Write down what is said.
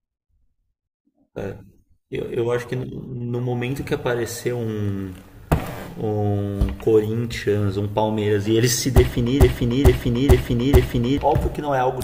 eu, eu acho que no, no momento que aparecer um, um Corinthians, um Palmeiras, e eles se definirem, óbvio que não é algo